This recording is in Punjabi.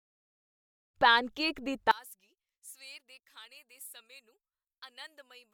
ਇਨ੍ਹਾਂ ਪੇਨਕੇਕ ਦੀ ਤਾਜ਼ਗੀ ਸਵੇਰ ਦੇ ਖਾਣੇ ਦੇ ਸਮੇਂ ਨੂੰ ਅਨੰਦਮਈ